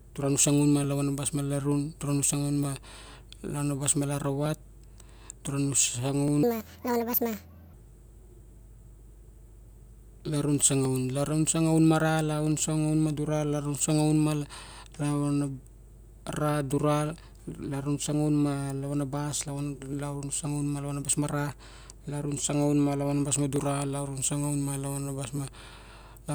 dura nu sangaun ma lavanabus ma larun dura nu sangaun ma lavanabas ma laravat dura nu sangaun ma lavanabas ma larun sangaun larun sangaun ma ra larun sangaun ma dura larum sangaun ma lava na ra dura larun sangaun ma lavanabas larun sangaun ma lavanabas ma ra larun sangaun ma lavanabas maj dura larun sangaun ma lavanabas ma